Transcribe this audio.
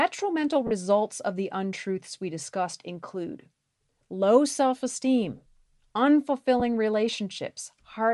detrimental results of the untruths we discussed include low self esteem, unfulfilling relationships,